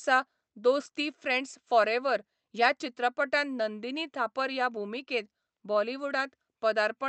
वर्सा 'Dosti friends forever' ह्या चित्रपटान नंदीनी थापर ह्या भुमिकेंत बॉलिवूडांत पदार्पण